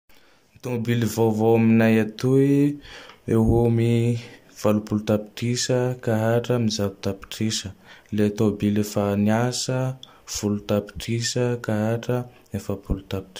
Tôbily vaovao aminay atoy, eo ho eo amin'ny Valopolo tapitrisa ka hatramy zato tapitrisa. Le tôbily fa niasa Folo tapitrisa ka hatramy efapolo tapitrisa.